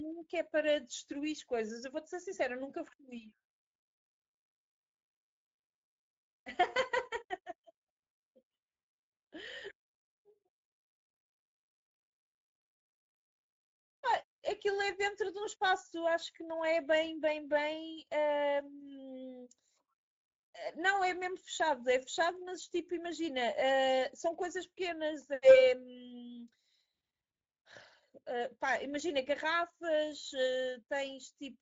um que é para destruir as coisas. Eu vou-te ser sincera, eu nunca fui. Aquilo é dentro de um espaço, acho que não é bem, bem, bem. hum, não, é mesmo fechado, é fechado, mas tipo, imagina, ah, são coisas pequenas. É, hum, Uh, pá, imagina garrafas, uh, tens